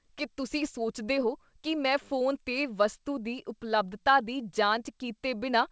ਕੀ ਤੁਸੀਂ ਸੋਚਦੇ ਹੋ ਕੀ ਮੈਂ ਫੋਨ 'ਤੇ ਵਸਤੂ ਦੀ ਉਪਲੱਬਧਤਾ ਦੀ ਜਾਂਚ ਕੀਤੇ ਬਿਨਾਂ